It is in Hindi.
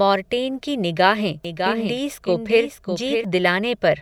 मॉर्टेन की निगाहें, इंडीज़ को फिर, जीत दिलाने पर